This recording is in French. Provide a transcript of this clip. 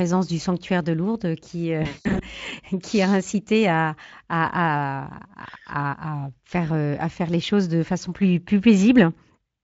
présence du sanctuaire de Lourdes qui, euh, qui a incité à, à, à, faire, euh, à faire les choses de façon plus, plus paisible